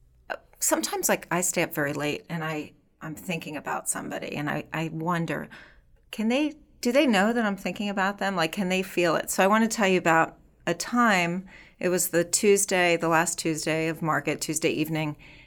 sometimes like I stay up very late, and I I'm thinking about somebody, and I I wonder, can they do they know that I'm thinking about them? Like, can they feel it? So I want to tell you about a time. It was the Tuesday, the last Tuesday of market, Tuesday evening